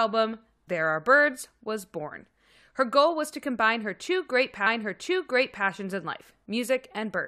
album, There Are Birds, was born. Her goal was to combine her two great passions in life music and